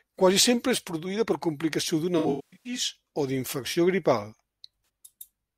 Quasi sempre és produïda per complicació d’una otitis o d'infecció gripal.